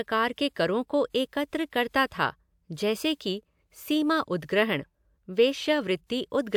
प्रकार के करों को एकत्र करता था, जैसे कि सीमा उद्ग्रहण, वेश्यावृत्ति